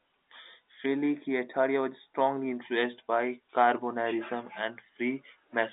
Filiki Eteria was strongly influenced by Carbonarism and Freemasonry.